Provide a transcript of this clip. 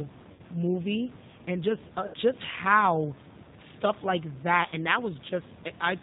movie and just uh, just how stuff like that and that was just I,